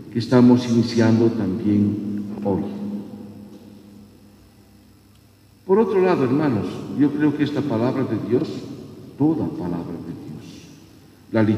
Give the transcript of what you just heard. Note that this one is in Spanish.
que estamos iniciando también hoy. Por otro lado, hermanos, yo creo que esta palabra de Dios, toda palabra de Dios, la